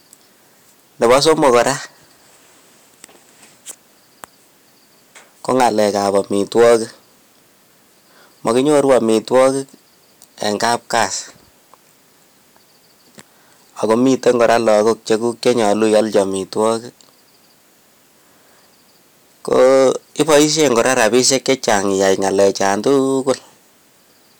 Nebo somok Koraa kongalek ab omitwokik mokinyoru omitwokik en kapkazi ako miten Koraa lokok chekuk chenyolu iolji omitwokik koo iboishen Koraa rabishek chechang iyai ngalek chon tuukul